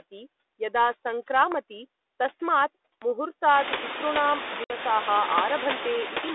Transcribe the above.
प्रति यदा संक्रामति तस्मात् मुहूर्तात् पितॄणां दिवसाः आरभन्ते इति